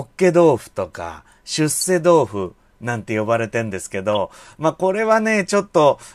ッケ豆腐とか、出世豆腐、なんて呼ばれてんですけど、まあ、これはね、ちょっと